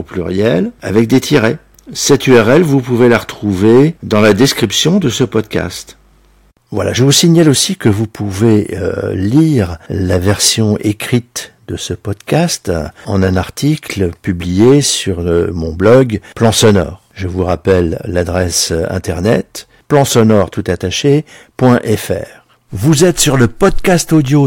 pluriel avec des tirets. Cette URL, vous pouvez la retrouver dans la description de ce podcast. Voilà, je vous signale aussi que vous pouvez euh, lire la version écrite de ce podcast en un article publié sur euh, mon blog Plan Sonore. Je vous rappelle l'adresse euh, internet plansonore.fr. Vous êtes sur le podcast audio